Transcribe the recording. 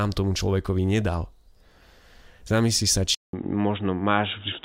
tomu človekovi nedal. Zamysli sa, či možno máš v